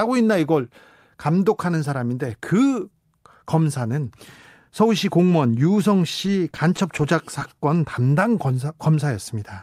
있나 이걸 감독하는 사람인데 그 검사는 서울시 공무원 유성 씨 간첩 조작 사건 담당 검사, 검사였습니다.